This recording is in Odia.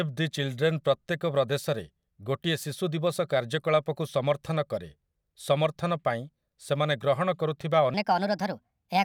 ଦି ଚିଲ୍ଡ୍ରେନ୍ ପ୍ରତ୍ୟେକ ପ୍ରଦେଶରେ ଗୋଟିଏ ଶିଶୁ ଦିବସ କାର୍ଯ୍ୟକଳାପକୁ ସମର୍ଥନ କରେ, ସମର୍ଥନ ପାଇଁ ସେମାନେ ଗ୍ରହଣ କରୁଥିବା ଅନେକ ଅନୁରୋଧରୁ